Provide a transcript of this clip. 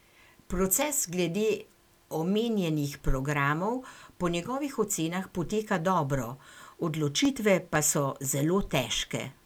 Proces glede omenjenih programov po njegovih ocenah poteka dobro, odločitve pa so zelo težke.